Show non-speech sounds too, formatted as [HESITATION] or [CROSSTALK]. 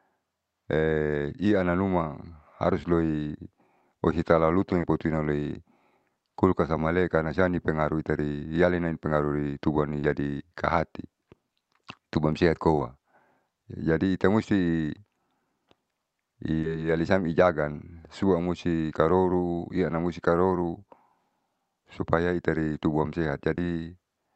[HESITATION] ianamnuma harus loi lohita alalutupoiitinam kulkas amaile'e karna siani pengaruh itari rialem pengaruhri tubuam ni jadi kahati tubuam sehat koa. Jadi ita musti ialisa ijaga suamoisi karoro ianam musti karoro supaya itari tubuam sehat. Jadi